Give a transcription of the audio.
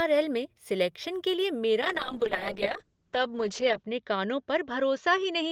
PRL. में selection के लिए मेरा नाम बुलाया गया तब मुझे अपने कानों पर भरोसा ही नहीं